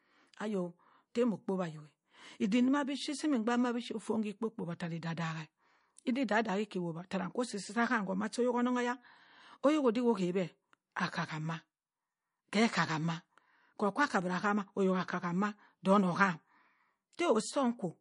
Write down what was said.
a